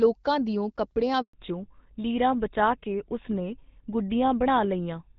ਲੋਕਾਂ ਦਿਓ ਕੱਪੜਿਆਂ ਵਿੱਚੋਂ ਲੀਰਾਂ ਬਚਾ ਕੇ ਉਸਨੇ ਗੁੱਡੀਆਂ ਬਣਾ ਲਈਆਂ.